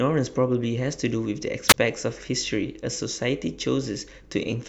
ignorance probably has to do with the aspects of history A society chooses to